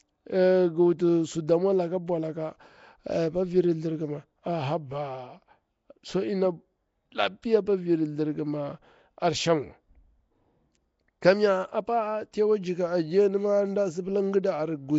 ngi wuti sudumwa laka a bwalaka amma bir thlirkima aa haba, swa dina lafiya apa virir thlirkima ashem, kamnya apa ti yakwa jika ajiyan ma, nda si pila kiza ar